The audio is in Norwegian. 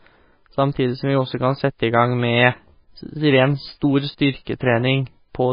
Samtidig som vi også kan sette i gang med s si ren stor styrketrening på